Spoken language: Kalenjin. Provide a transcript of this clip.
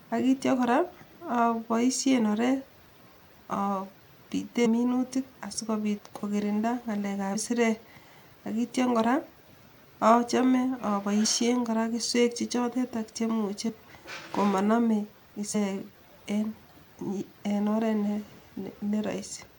ak itia kora aboishen orek abiten minutik sikobit kokirinda ngalekab isirek ak itia kora achome aboishen kora kerichek che chotetetak chemuche komaname isirek en oret neraisi